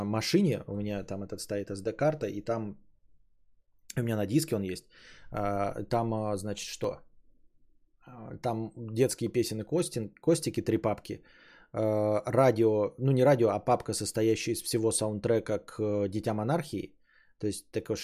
машине. У меня там этот стоит SD-карта, и там у меня на диске он есть. Э, там, э, значит, что? А, там детские песен и костики, три папки. Радио, ну не радио, а папка, состоящая из всего саундтрека к э, Детям монархии» то есть такое,